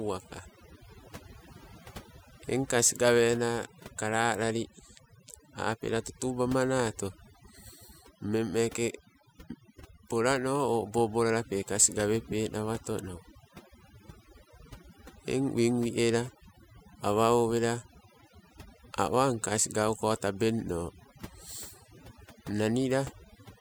uwaka, eng kas gaweena kalalali apela tutubamanato, mmeng mmeke polano obo obo lalape kas gawepe nawatono. Eng wing wi'ela awa owela, awang kas gauko tabeng no nanila,